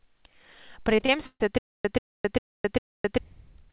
Pri tem so se